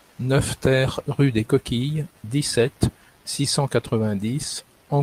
neuf TER rue des Coquilles, dix-sept, six cent quatre-vingt-dix,